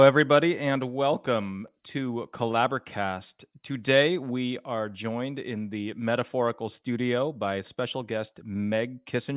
everybody, and welcome to Collaborcast. Today, we are joined in the metaphorical studio by special guest Meg Kissinger.